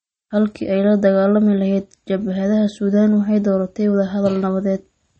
Halkii ay la dagaalami lahayd jabhadaha, Suudaan waxay dooratay wadahadal nabadeed.